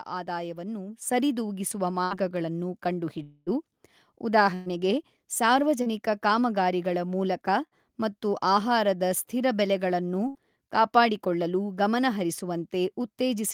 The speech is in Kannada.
ಆದಾಯವನ್ನು ಸರಿದೂಗಿಸುವ ಮಾರ್ಗಗಳನ್ನು ಕಂಡುಹಿಡಿಯಲು, ಉದಾಹರಣೆಗೆ ಸಾರ್ವಜನಿಕ ಕಾಮಗಾರಿಗಳ ಮೂಲಕ ಮತ್ತು ಆಹಾರದ ಸ್ಥಿರ ಬೆಲೆಗಳನ್ನು ಕಾಪಾಡಿಕೊಳ್ಳಲು ಗಮನಹರಿಸುವಂತೆ ಉತ್ತೇಜಿಸಿದವು.